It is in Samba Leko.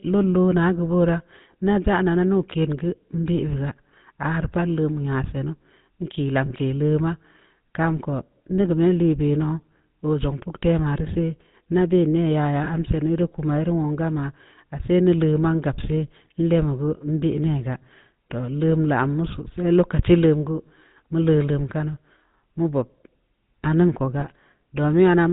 lolow na gue burə na ndza a na nu kən gue bə bəga'a a har pam lum ya sənu ke lamke lu ma kam ko mdegue be le beə no wu ndzong puk ta ma re sa'ay ne bə ne ya ya am sa'ay neru ku mai ruku ngama asai mu le man gap sa'ay le ma gue nde nega toh lum lam musu sai lokaci lengue le ta lum kanuu anum ku ga'a du miya na